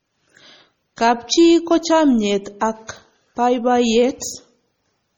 kap chi ko chamiet ak baibaiet